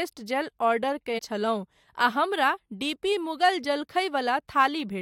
jail order कयने छलहुँ आ हमरा डी पी मुगल जलखइवला थाली